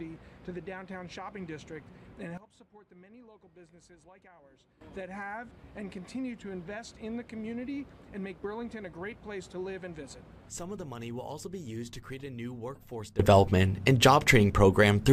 to the downtown shopping district and help support the many local businesses like ours that have and continue to invest in the community and make Burlington a great place to live and visit. Some of the money will also be used to create a new workforce development and job training program through